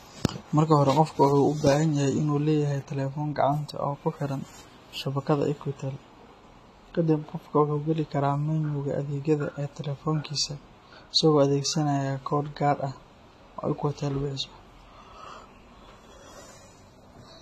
Marka hore, qofka wuxuu u baahan yahay inuu leeyahay taleefan gacanta oo ku xiran shabakadda Equitel. Kadib, qofku wuxuu gali karaa menu-ga adeegyada ee taleefankiisa isagoo adeegsanaya koodh gaar ah oo Equitel bixiso.